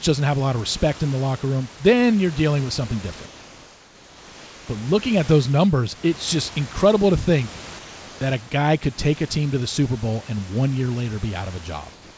doesn't have a lot of respect in the locker room, then you're dealing with something different. But looking at those numbers, it's just incredible to think that a guy could take a team to the Super Bowl and one year later be out of a job